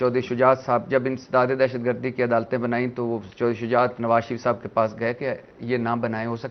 चौधरी शुजात साहब जब इन इंसदाद दहशतगर्दी की अदालतें बनाई तो वो चौधरी शुजात नवाज शरीफ साहब के पास गए कि ये ना बनाए हो